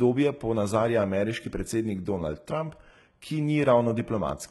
obdobje ponazarja ameriški predsednik Donald Trump, ki ni ravno diplomatski.